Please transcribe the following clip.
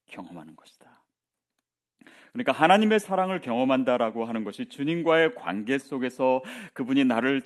경험하는 것이다. 그러니까 하나님의 사랑을 경험한다라고 하는 것이 주님과의 관계 속에서 그분이 나를